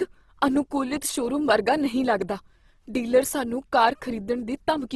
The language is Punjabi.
ਅਨੁਕੂਲਤ ਸ਼ੋਰੂਮ ਵਰਗਾ ਨਹੀਂ ਲੱਗਦਾ, ਡੀਲਰ ਸਾਨੂੰ ਕਾਰ ਖ਼ਰੀਦਣ ਦੀ ਧਮਕੀ